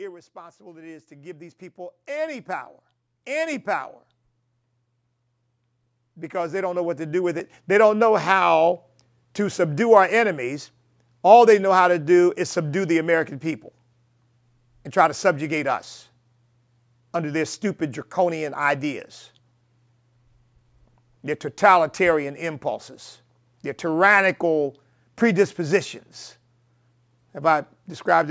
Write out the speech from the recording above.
irresponsible it is to give these people any power, any power because they don't know what to do with it. They don't know how to subdue our enemies. All they know how to do is subdue the American people and try to subjugate us under their stupid draconian ideas, their totalitarian impulses, their tyrannical predispositions. Have I described